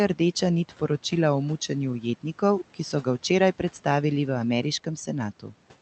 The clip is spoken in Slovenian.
rdeča nit poročila o mučenju ujetnikov, ki so ga včeraj predstavili v ameriškem senatu.